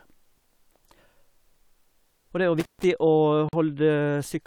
Og det er jo å holde sykkelen